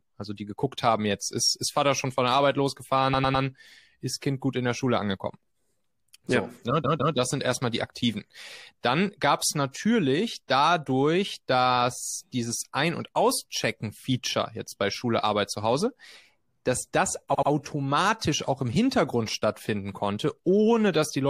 Also die geguckt haben jetzt, ist, ist Vater schon von der Arbeit losgefahren, ist Kind gut in der Schule angekommen. So, ja. Ne, das sind erstmal die Aktiven. Dann gab es natürlich dadurch, dass dieses Ein- und Auschecken-Feature jetzt bei Schule, Arbeit, zu Hause dass das automatisch auch im Hintergrund stattfinden konnte, ohne dass die